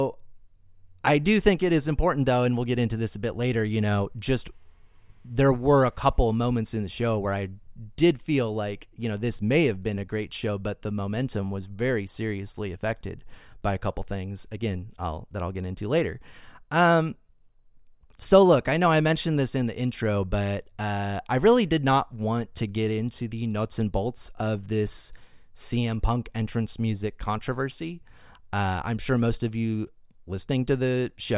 I do think it is important, though, and we'll get into this a bit later, you know, just there were a couple moments in the show where I did feel like, you know, this may have been a great show, but the momentum was very seriously affected by a couple things, again, I'll, that I'll get into later. Um, so, look, I know I mentioned this in the intro, but uh, I really did not want to get into the nuts and bolts of this CM Punk entrance music controversy. Uh, I'm sure most of you listening to the